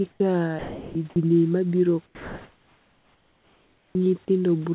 kaka higni mabiro ka nyithindo